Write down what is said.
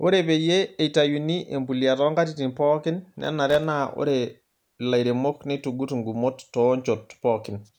Ore peyie eitayuni embulia toonkatitin pookin, nenare naa ore ilairemok neitugut ngumot too nchoot pookin.